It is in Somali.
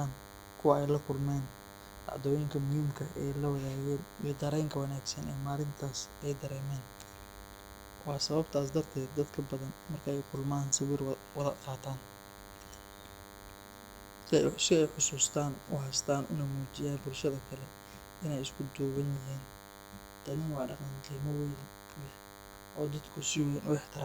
kuwa ay la kulmeen, dhacdooyinka muhiimka ah ee ay la wadaageen, iyo dareenka wanaagsan ee maalintaas ay dareemeen. Waa sababtaas darteed dadka Badhan marka ay kulmaan sawir way wada qaataan, si ay xasuustaas u haystaan una muujiyaan bulshada kale in ay isku duuban yihiin. Tani waa dhaqan qiimo weyn leh oo dadku si weyn u